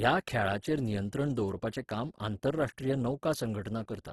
ह्या खेळाचेंर नियंत्रण दवरपाचें काम आंतरराश्ट्रीय नौका संघटना करता.